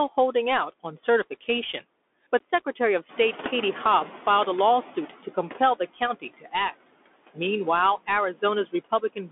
holding out on certification. But Secretary of State Katie Hobbs filed a lawsuit to compel the county to act. Meanwhile, Arizona's Republican